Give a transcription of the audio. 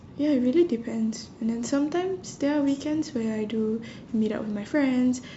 ya it really depends and then sometimes there are weekends where I do meet up with my friends